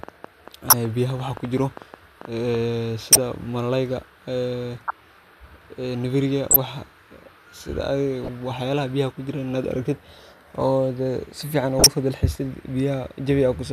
ee beeyaha waxakujiroh, ee setha malayga ee weerika waxaa setha adiga waxayalahaya beeyaha kujiroh Ina aragteed oo sufican ugu dalxeested beeyaha jawi AA